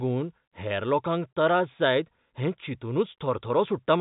लागून हेर लोकांक तरास जायत हें चिंतूनच थरथरो सुट्टा